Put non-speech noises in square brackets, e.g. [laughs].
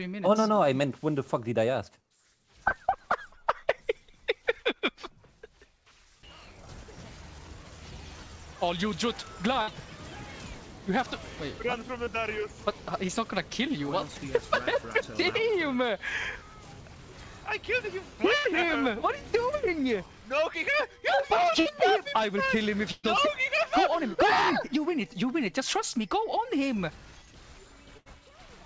minutes. Oh no no, I meant when the fuck did I ask? [laughs] All you jut, glide. You have to wait. Run from the Darius. But uh, he's not gonna kill you. What? [laughs] Damn! I killed him. Kill him. What are you doing? No, Giga. No, kill him. I will kill him if you don't. No, Giga. Go on him. Go on him. You win it. You win it. Just trust me. Go on him.